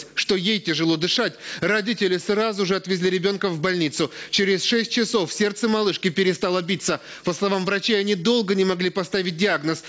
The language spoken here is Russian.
что ей тяжело дышать. Родители сразу же отвезли ребенка в больницу. Через шесть часов сердце малышки перестало биться. По словам врачей, они долго не могли поставить диагноз.